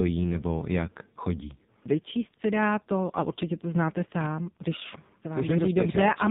stojí nebo jak chodí? Vyčíst se dá to, a určitě to znáte sám, když to vám daří dobře třeba. a